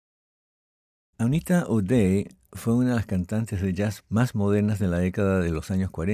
Anita O'Day fue una de las cantantes de jazz más modernas de la década de los años